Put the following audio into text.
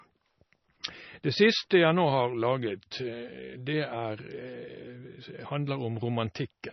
Det siste jeg nå har laget, det er handler om romantikken.